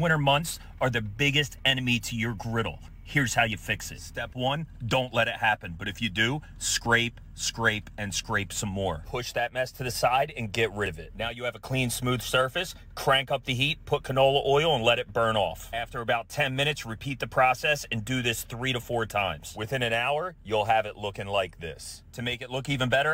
winter months are the biggest enemy to your griddle. Here's how you fix it. Step one, don't let it happen. But if you do, scrape, scrape, and scrape some more. Push that mess to the side and get rid of it. Now you have a clean, smooth surface. Crank up the heat, put canola oil, and let it burn off. After about 10 minutes, repeat the process and do this three to four times. Within an hour, you'll have it looking like this. To make it look even better